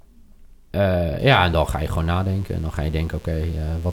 ja, en dan ga je gewoon nadenken. En dan ga je denken, oké, wat